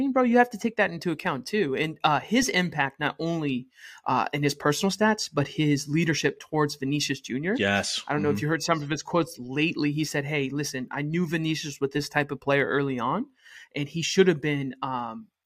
bro. You have to take that into account too, and uh, his impact not only uh, in his personal stats, but his leadership towards Vinicius Junior. Yes, I don't mm-hmm. know if mm-hmm. you heard some of his quotes lately. He said, "Hey, listen, I knew Vinicius was this type of player early on, and he should have been um,